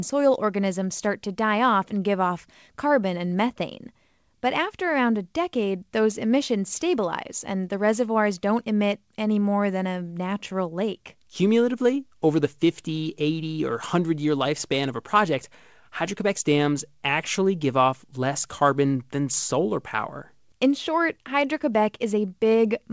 soil organisms start to die off and give off carbon and methane. But after around a decade, those emissions stabilize, and the reservoirs don't emit any more than a natural lake. Cumulatively, over the 50, 80, or 100 year lifespan of a project, Hydro Quebec's dams actually give off less carbon than solar power. In short, Hydro Quebec is a big